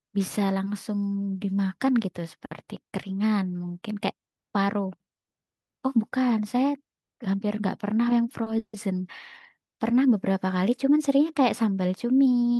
bisa langsung dimakan gitu seperti keringan mungkin kayak paru. Oh bukan, saya hampir nggak pernah yang frozen. Pernah beberapa kali, cuman seringnya kayak sambal cumi,